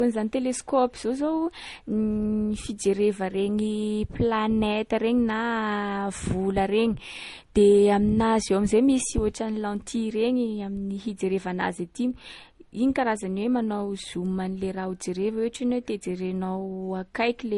an’zany teleskaopy zao zao, fijereva regny planète regny na vola regny. De aminazy eo am’zay misy ohatran’ny lentille regny amin’ny hijerevana azy aty. Igny karazany hoe manao zoom an’le raha ho jereva, ohatriny hoe te jerenao akaiky le